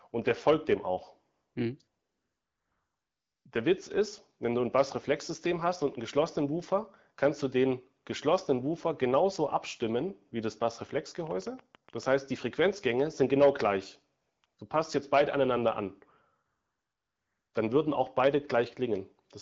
und der folgt dem auch. Mhm. Der Witz ist, wenn du ein Bassreflexsystem hast und einen geschlossenen Woofer, kannst du den geschlossenen Woofer genauso abstimmen wie das Bassreflexgehäuse. Das heißt, die Frequenzgänge sind genau gleich. Du passt jetzt beide aneinander an. Dann würden auch beide gleich klingen. Das